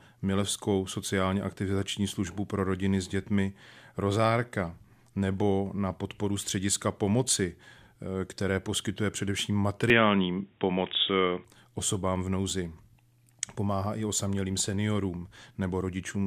Milevskou sociálně aktivizační službu pro rodiny s dětmi Rozárka nebo na podporu střediska pomoci, eh, které poskytuje především materiální pomoc eh, osobám v nouzi. Pomáhá i osamělým seniorům nebo rodičům